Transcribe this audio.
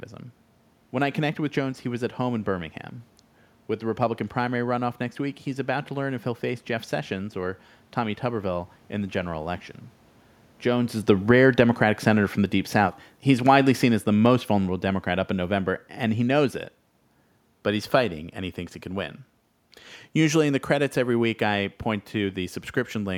activism. When I connected with Jones, he was at home in Birmingham. With the Republican primary runoff next week, he's about to learn if he'll face Jeff Sessions or Tommy Tuberville in the general election. Jones is the rare Democratic senator from the Deep South. He's widely seen as the most vulnerable Democrat up in November, and he knows it. But he's fighting, and he thinks he can win. Usually in the credits every week, I point to the subscription link